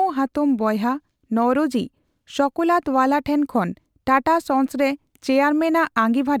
ᱢᱟᱢᱳᱼᱦᱟᱛᱚᱢ ᱵᱚᱭᱦᱟ ᱱᱚᱣᱨᱳᱡᱤ ᱥᱚᱠᱞᱟᱛᱣᱟᱞᱟ ᱴᱷᱮᱱ ᱠᱷᱚᱱ ᱴᱟᱴᱟ ᱥᱚᱱᱥ ᱨᱮ ᱪᱮᱭᱟᱨᱢᱮᱱ ᱟᱜ ᱟᱸᱜᱤᱵᱷᱟᱨᱮ